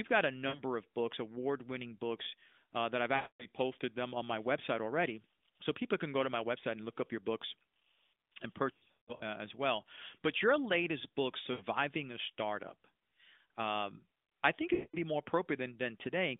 You've got a number of books, award-winning books uh, that I've posted them on my website already. So people can go to my website and look up your books and purchase them uh, as well. But your latest book, Surviving a Startup, um, I think be more appropriate than, than today, and